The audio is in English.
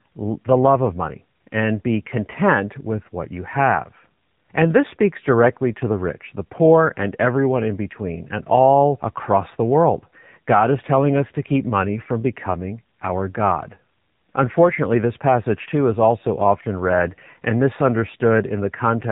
the love of money and be content with what you have." And this speaks directly to the rich, the poor, and everyone in between, and all across the world. God is telling us to keep money from becoming our God. Unfortunately, this passage too is also often read and misunderstood in the context